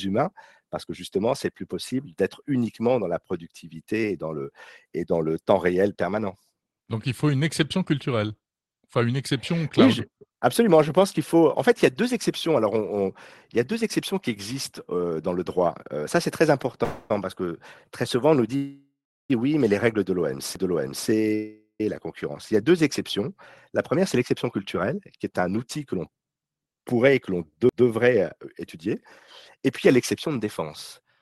humain parce que justement, c'est plus possible d'être uniquement dans la productivité et dans le, temps réel permanent. Donc, il faut une exception culturelle. Enfin, une exception cloud. Absolument, je pense qu'il faut. En fait, il y a deux exceptions. Alors, il y a deux exceptions qui existent euh, dans le droit. Euh, ça, c'est très important parce que très souvent, on nous dit oui, mais les règles de l'OMC, la concurrence. Il y a deux exceptions. La première, c'est l'exception culturelle, qui est un outil que l'on pourrait et que l'on devrait euh, étudier. Et puis, il y a l'exception de défense. quand